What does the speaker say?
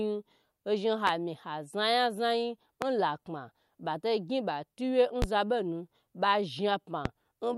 hozhin hami hazna nye zanyi n lakpma mato gyi matu fyi n zabonu bozhin pma n